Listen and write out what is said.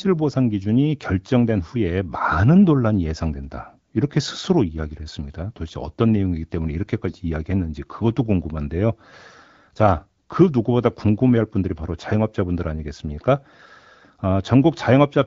손실보상 기준이 결정된 후에 많은 논란이 예상된다. 이렇게 스스로 이야기를 했습니다. 도대체 어떤 내용이기 때문에 이렇게까지 이야기했는지 그것도 궁금한데요. 자, 그 누구보다 궁금해할 분들이 바로 자영업자분들 아니겠습니까? 어, 전국 자영업자